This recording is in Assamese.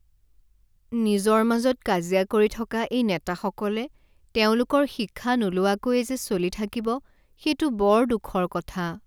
নিজৰ মাজত কাজিয়া কৰি থকা এই নেতাসকলে তেওঁলোকৰ শিক্ষা নোলোৱাকৈয়ে যে চলি থাকিব সেইটো বৰ দুখৰ কথা।